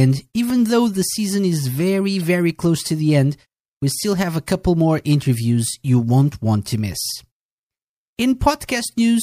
and even though the season is very, very close to the end, we still have a couple more interviews you won't want to miss. In podcast news,